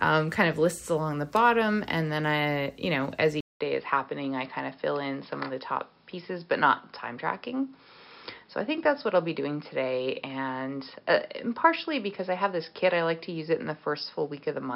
um, kind of lists along the bottom. And then I, you know, as each day is happening, I kind of fill in some of the top pieces, but not time tracking. So I think that's what I'll be doing today. And, uh, and partially because I have this kit, I like to use it in the first full week of the